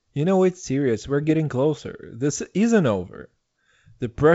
You know it's serious. We're getting closer. This isn't over. The pressure